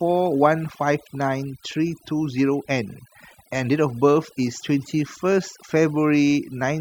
four one five nine three two zero N and date of birth is twenty first February